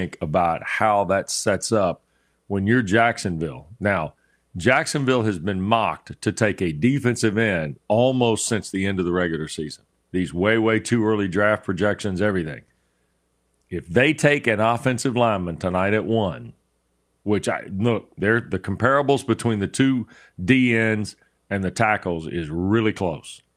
about how that sets up when you're Jacksonville. Now, Jacksonville has been mocked to take a defensive end almost since the end of the regular season. These way, way too early draft projections, everything. If they take an offensive lineman tonight at one, which I look, they're, the comparables between the two DNs and the tackles is really close